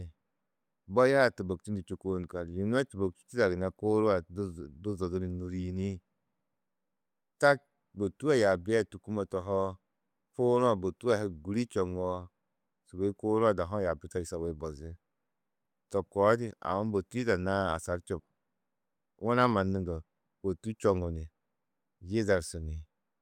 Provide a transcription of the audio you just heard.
boyaa tûboktundu čûkoo ni kal, yunu tûboktu čîdaa gunna kuurua du zodu ni nûriyini. Tak bôtua yaabi tûkumo tohoo, kuuru-ã bôtu a hi gûri čoŋoo, sûgoi kuuru-ã dahu-ã yaabi to yusobi bozú, to koo di aũ bôtu yidanãá asar čubu. Wuna mannu ndoo bôtu čoŋu ni yidersu ni